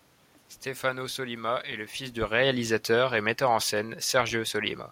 Stefano Sollima est le fils du réalisateur et metteur en scène Sergio Sollima.